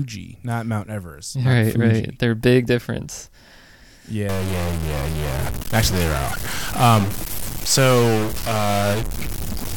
not Mount Everest. Mount right, Fuji. right. They're big difference. Yeah, yeah, yeah, yeah. Actually, there are. Um, so uh,